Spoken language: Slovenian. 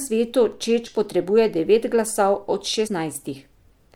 svetu Čeč potrebuje devet glasov od šestnajstih.